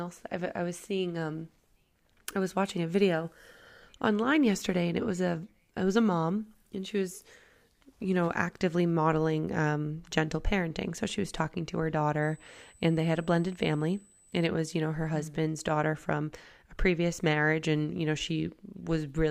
else. I, I was seeing, um, I was watching a video online yesterday, and it was a it was a mom, and she was, you know, actively modeling um, gentle parenting. So she was talking to her daughter, and they had a blended family, and it was you know her hmm. husband's daughter from a previous marriage, and you know she was really